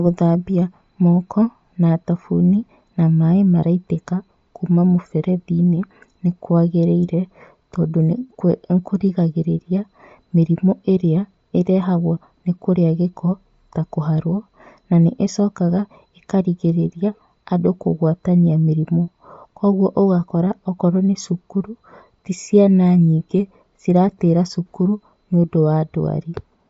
Gũthambĩa moko na thabũnĩ ,na maĩ maraitĩka kuma mũberethi-ĩnĩ nĩ kwagĩrĩĩre tondũ nĩ kũrĩgagĩrĩria mĩrimũ ĩrĩa ĩrehagwo nĩ kũrĩa gĩko ta kũharwo na nĩ ĩcokaga ĩkarĩgĩrĩria andũ kũgwatanĩa mĩrimũ .Kwoguo ũgakora okorwo nĩ cukuru tĩ cĩana nyingĩ cĩratĩra cukuru nĩũndũ wa ndwari.